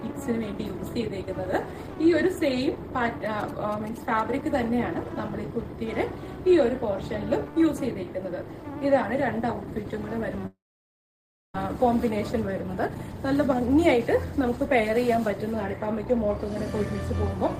കിഡ്സിന് വേണ്ടി യൂസ് ചെയ്തേക്കുന്നത് ഈ ഒരു സെയിം മീൻസ് ഫാബ്രിക് തന്നെയാണ് നമ്മൾ ഈ കുർത്തിയുടെ ഈ ഒരു പോർഷനിലും യൂസ് ചെയ്തേക്കുന്നത് ഇതാണ് രണ്ട് ഔട്ട്ഫിറ്റും കൂടെ വരുമ്പോഴത്തെ കോമ്പിനേഷൻ വരുന്നത് നല്ല ഭംഗിയായിട്ട് നമുക്ക് പെയർ ചെയ്യാൻ പറ്റുന്നതാണ് ഇപ്പം അമ്മയ്ക്കും മോട്ടും ഇങ്ങനെ ഒരുമിച്ച് പോകുമ്പോൾ